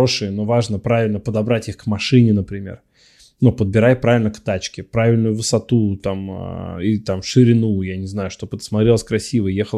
хорошие, но важно правильно подобрать их к машине, например, ну, подбирай правильно к тачке, правильную высоту там а, и там ширину, я не знаю, чтобы это смотрелось красиво, ехало